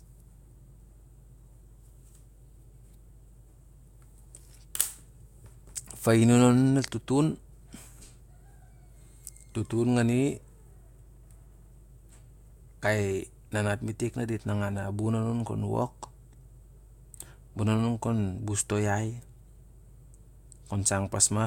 Ef fain anun i el tutun, tutun ngan kai nanat metek na dit nangan a bun anuni kon wok nangan a bun anuni kon bus to' yai. Kon sang pas ma,